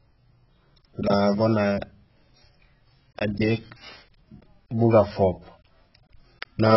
naŋa go najéék bu gafoop naŋa